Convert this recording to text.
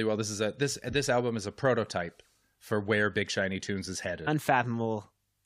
well. This is a this this album is a prototype for where Big Shiny Tunes is headed. unfathomable